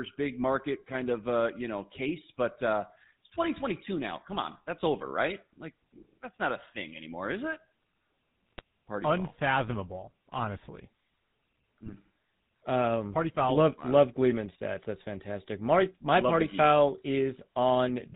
versus big market kind of, uh, you know, case, but uh, it's 2022 now. Come on. That's over, right? Like, that's not a thing anymore, is it? Party Unfathomable, ball. honestly. Mm. Um, party foul. Love love Gleeman stats. That's fantastic. My my love party foul is on